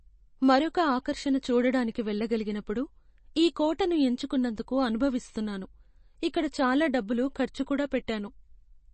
మరొక ఆకర్షణ చూడడానికి వెళ్ళగలిగినప్పుడు ఈ కోటను ఎంచుకున్నందుకు అనుభవిస్తున్నాను, ఇక్కడ చాలా డబ్బులు ఖర్చు కూడా పెట్టాను.